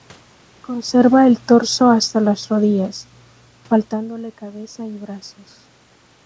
Conserva el torso hasta las rodillas, faltándole cabeza y brazos.